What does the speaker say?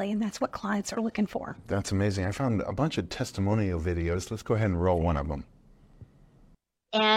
and that's what clients are looking for. That's amazing. I found a bunch of testimonial videos. Let's go ahead and roll one of them. And